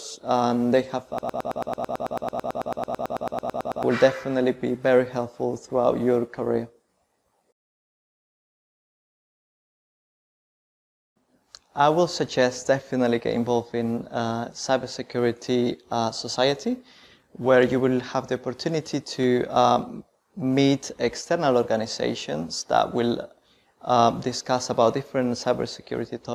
and they have will definitely be very helpful throughout your career. I will suggest definitely get involved in cyber uh, cybersecurity uh, society where you will have the opportunity to um, meet external organizations that will uh, discuss about different cybersecurity